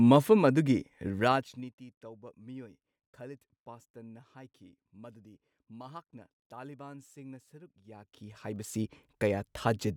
ꯃꯐꯝ ꯑꯗꯨꯒꯤ ꯔꯥꯖꯅꯤꯇꯤ ꯇꯧꯕ ꯃꯤꯑꯣꯏ ꯈꯥꯂꯤꯗ ꯄꯥꯁꯇꯟꯅ ꯍꯥꯏꯈꯤ ꯃꯗꯨꯗꯤ ꯃꯍꯥꯛꯅ ꯇꯥꯂꯤꯕꯥꯟꯁꯤꯡꯅ ꯁꯔꯨꯛ ꯌꯥꯈꯤ ꯍꯥꯢꯕꯁꯤ ꯀꯌꯥ ꯊꯥꯖꯗꯦ꯫